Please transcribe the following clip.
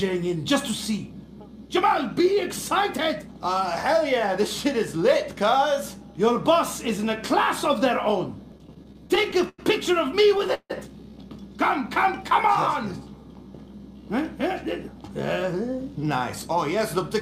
in just to see. Jamal, be excited! Uh, hell yeah, this shit is lit, cuz! Your boss is in a class of their own. Take a picture of me with it! Come, come, come on! Uh, nice. Oh, yes, the